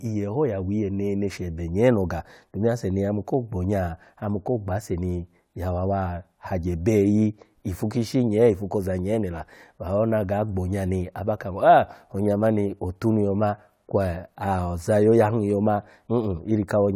iye ho ya wiye neneshi eh nyee no oga domin ase ni ya yimu ko bonya ayimu ko gbase ni wa wa hagye be eyi ifu kishi nyee ifu koza nyee ni la bawa ona ga gbonya ni aba kamo a-onya mani otun yoma kwe a-oza yoya hin yoma m-m iri ko